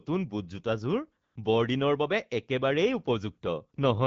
নতুন বুটজোটাযোৰ বৰদিনৰ বাবে একেবাৰেই উপযুক্ত,